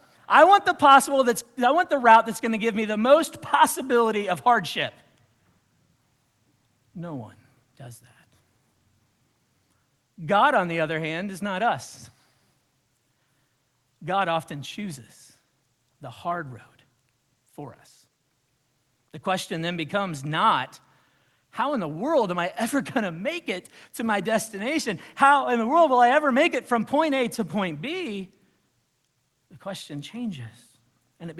I want the possible that's I want the route that's going to give me the most possibility of hardship. No one does that. God, on the other hand, is not us. God often chooses the hard road for us. The question then becomes not, how in the world am I ever going to make it to my destination? How in the world will I ever make it from point A to point B? The question changes and it